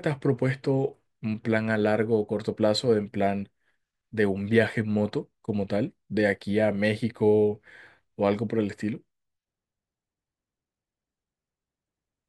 te has propuesto un plan a largo o corto plazo, en plan de un viaje en moto como tal, de aquí a México o algo por el estilo?